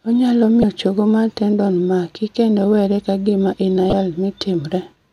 Onyalo miyo chogo mar tendon maki kendo were ka gima inayal mi timre.